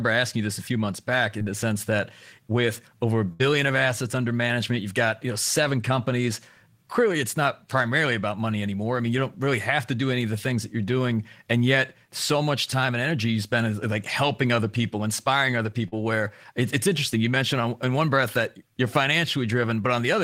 asking you this a few months back in the sense that with over a billion of assets under management, you've got, you know, seven companies, clearly it's not primarily about money anymore. I mean, you don't really have to do any of the things that you're doing, and yet so much time and energy you spend like helping other people, inspiring other people. Where it, it's interesting, you mentioned on, in one breath that you're financially driven, but on the other